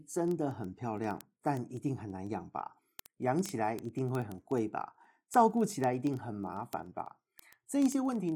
真的很漂亮，但一定很难养吧？养起来一定会很贵吧？照顾起来一定很麻烦吧？这一些问题